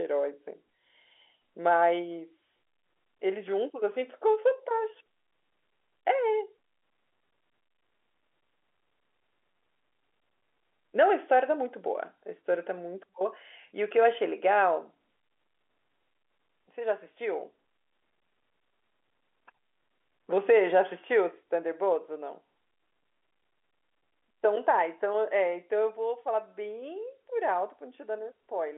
anti-heróis, né? Mas eles juntos, assim, ficou fantástico. Não, a história tá muito boa. A história tá muito boa. E o que eu achei legal, você já assistiu? Você já assistiu os Thunderbolts ou não? Então tá, então, é, então eu vou falar bem por alto pra não te dar nenhum spoiler,